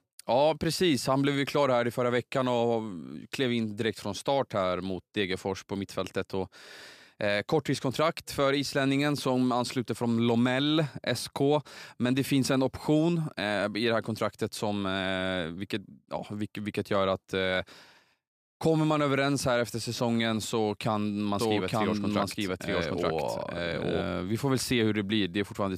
Ja, precis. Han blev ju klar här i förra veckan och klev in direkt från start här mot Degerfors på mittfältet. Och Eh, korttidskontrakt för islänningen som ansluter från Lomel SK. Men det finns en option eh, i det här kontraktet som, eh, vilket, ja, vilket, vilket gör att Kommer man överens här efter säsongen så kan man skriva ett treårskontrakt. Eh, och, eh, vi får väl se hur det blir. Det är fortfarande